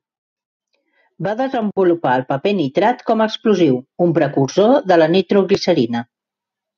Va desenvolupar el paper nitrat com a explosiu, un precursor de la nitroglicerina.